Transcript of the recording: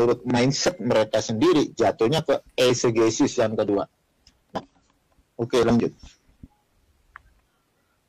mindset mereka sendiri, jatuhnya ke esegesis yang kedua. Nah, Oke, lanjut.